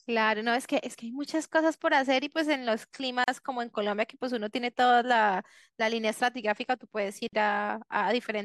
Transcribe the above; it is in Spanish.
Claro, no, es que, es que hay muchas cosas por hacer y pues en los climas como en Colombia que pues uno tiene toda la, la línea estratigráfica, tú puedes ir a, a diferentes